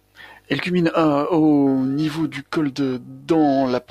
Elle culmine à au niveau du col d' dans la